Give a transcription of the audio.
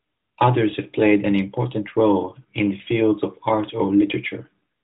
Others have played an important role in the fields of Art or Literature.